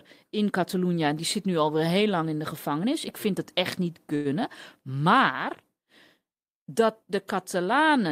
in Catalonia. Die zit nu alweer heel lang in de gevangenis. Ik vind het echt niet kunnen. Maar dat de Catalanen